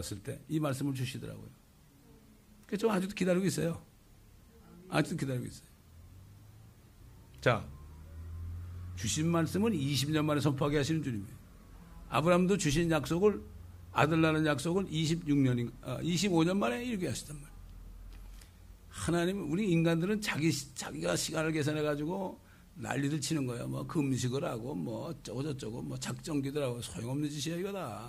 때 이 말씀을 주시더라고요. 그래서 아직도 기다리고 있어요. 아직도 기다리고 있어요. 자, 주신 말씀은 20년 만에 선포하게 하시는 주님이에요. 아브라함도 주신 약속을 아들 나는 약속을 26년, 아, 25년 만에 이렇게 하시단 말이에요. 하나님, 우리 인간들은 자기, 자기가 시간을 계산해가지고 난리를 치는 거예요. 뭐 금식을 하고 뭐 어쩌고 저쩌고 뭐 작정기들 하고 소용없는 짓이야 이거다.